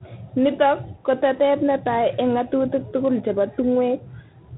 nitok ko tetet netai eng ngatutik tukul chebo tungwek